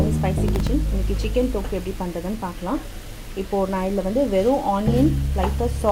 spicy kitchen இன்றைக்கி chicken தோப்பு எப்படி பண்ணுறதுன்னு பார்க்கலாம் இப்போது நான் இதில் வந்து வெறும் ஆனியன் லைட்டாக